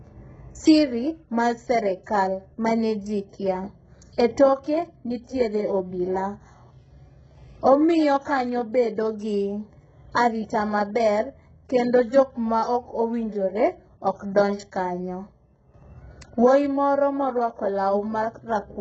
siri mar sirikal mane ji kia. Etoke nitiere obila, omiyo kanyo bedo gi arita maber kendo jok ma ok owinjore ok donj kanyo. Wuoyi moro moruako law marakuaro